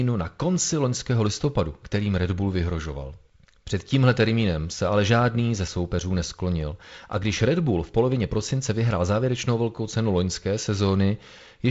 na konci loňského listopadu, kterým Red Bull vyhrožoval. Před tímhle termínem se ale žádný ze soupeřů nesklonil a když Red Bull v polovině prosince vyhrál závěrečnou velkou cenu loňské sezóny,